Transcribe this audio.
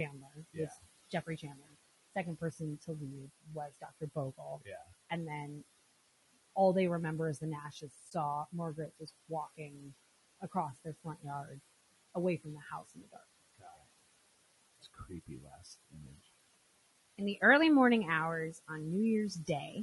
Chandler. Was yeah. Jeffrey Chandler. Second person to leave was Dr. Bogle. Yeah. And then all they remember is the Nashes saw Margaret just walking across their front yard away from the house in the dark. Got it. It's creepy last image. In the early morning hours on New Year's Day,